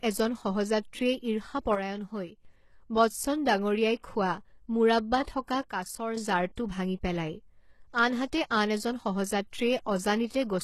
এজন সহযাত্ৰীয়ে ঈৰ্ষাপৰায়ণ হৈ বচ্চন ডাঙৰীয়াই খোৱা মুৰাব্বা থকা কাঁচৰ জাৰটো ভাঙি পেলায়, আনহাতে আন এজন সহযাত্ৰীয়ে অজানিতে